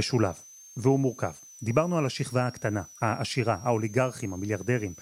משולב והוא מורכב. דיברנו על השכבה הקטנה, העשירה, האוליגרכים, המיליארדרים.